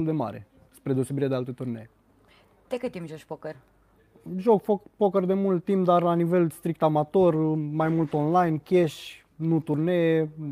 de mare, spre deosebire de alte turnee. De cât timp joci poker? Joc poker de mult timp, dar la nivel strict amator, mai mult online, cash, nu turnee,